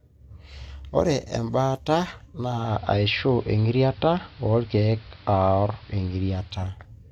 ore embaata na aishu engitirata o lkeek oar engitirata.